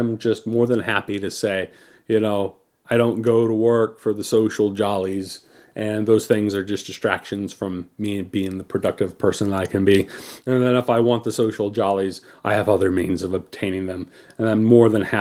I'm just more than happy to say, you know, I don't go to work for the social jollies. And those things are just distractions from me being the productive person that I can be. And then if I want the social jollies, I have other means of obtaining them. And I'm more than